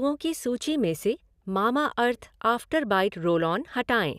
की सूची में से Mamaearth after bite roll on हटाएँ।